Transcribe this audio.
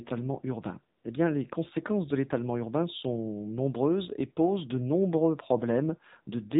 l'étalement urbain Eh bien, les conséquences de l'étalement urbain sont nombreuses et posent de nombreux problèmes de